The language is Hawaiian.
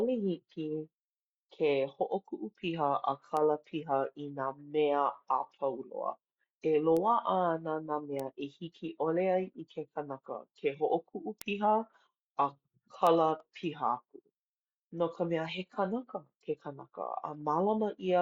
hiki ke hoʻokuʻu piha a kala piha i nā mea a pau loa. E loaʻa ana nā mea e hiki ʻole ai i ke kanaka ke hoʻokuʻu piha a kala piha aku. No ka mea he kanaka ke kanaka, a mālama ʻia